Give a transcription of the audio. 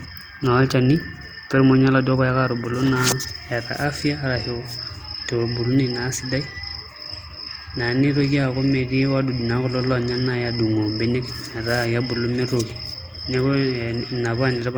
naa olchani pee etumoki iladuo paek atubulu naa eeta afya arashu torbulunei naa sidai naa nitoki aaku metii wadudu naa kulo naai onya aadung'u mbenek etaa ekebulu mitok ina paa enetipat